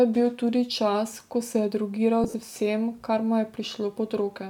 bil tudi čas, ko se je drogiral z vsem, kar mu je prišlo pod roke.